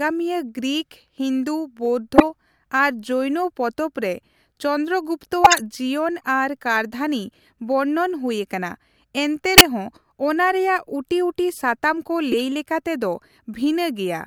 ᱱᱟᱜᱟᱢᱤᱭᱟᱹ ᱜᱨᱤᱠ, ᱦᱤᱱᱫᱩ, ᱵᱳᱣᱫᱷᱚ ᱟᱨ ᱡᱚᱭᱱᱚ ᱯᱚᱛᱚᱵ ᱨᱮ ᱪᱚᱱᱫᱨᱚᱜᱩᱯᱛᱚᱼᱟᱜ ᱡᱤᱭᱚᱱ ᱟᱨ ᱠᱟᱹᱨᱫᱷᱟᱹᱱᱤ ᱵᱚᱨᱱᱚᱱ ᱦᱩᱭᱟᱠᱟᱱᱟ, ᱮᱱᱛᱮ ᱨᱮᱦᱚᱸ ᱚᱱᱟ ᱨᱮᱭᱟᱜ ᱩᱴᱤᱩᱴᱤ ᱥᱟᱛᱟᱢ ᱠᱚ ᱞᱟᱹᱭ ᱞᱮᱠᱟᱛᱮ ᱫᱚ ᱵᱷᱤᱱᱟᱹ ᱜᱮᱭᱟ ᱾